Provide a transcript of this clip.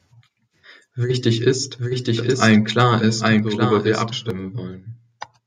Wichtig ist, dass allen klar ist, worüber wir abstimmen wollen.